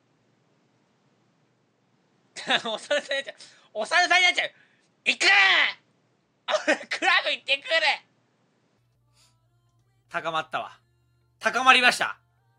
お猿さんになっちゃうお猿さんになっちゃう行く俺クラブ行ってくる高まったわ高まりました